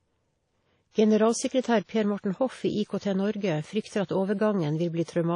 Generalsekretær Per Morten Hoff i IKT-Norge frykter at overgangen vil bli